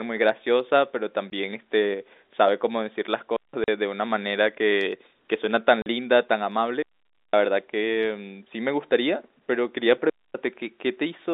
muy graciosa, pero también este, sabe cómo decir las cosas de, de una manera que, que suena tan linda, tan amable. verdad que mm, sí me gustaría, pero quería preguntarte, ¿qué, qué te hizo